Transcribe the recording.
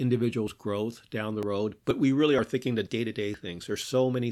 individual's growth down the road, but we really are thinking the day to day things. There's so many